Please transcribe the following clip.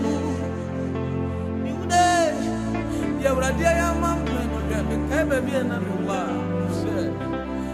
miwude deɛ Mi yɛ ama mmerɛ no hwɛ mekae baabi a na mewɔ a hyɛ